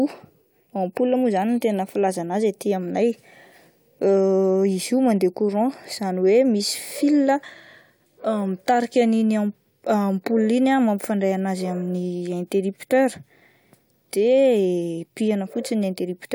ampola mo zany no tena filaza azy aty aminay, izy io mande courant izany hoe misy fil ah mitarika ny iny a-ampoala iny ah mampifandray azy amin'ny interipteur de pihina fotsiny ny interipteur